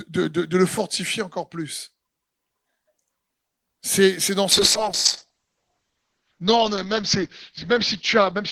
de, le fortifier encore plus. C'est dans ce sens. Non, même, même si tu as, même si